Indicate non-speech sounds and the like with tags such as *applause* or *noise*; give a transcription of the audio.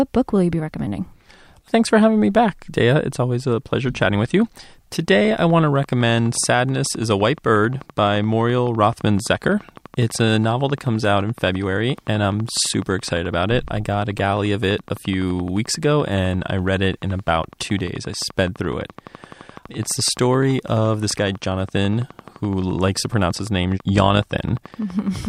what book will you be recommending? Thanks for having me back, Dea. It's always a pleasure chatting with you. Today, I want to recommend Sadness is a White Bird by Moriel Rothman-Zecher. It's a novel that comes out in February, and I'm super excited about it. I got a galley of it a few weeks ago, and I read it in about two days. I sped through it. It's the story of this guy, Jonathan, who likes to pronounce his name Jonathan. okay. *laughs*